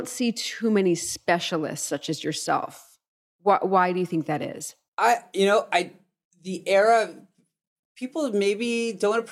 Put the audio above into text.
see too many specialists such as yourself. Why, why do you think that is? I, you know, I, the era, people maybe don't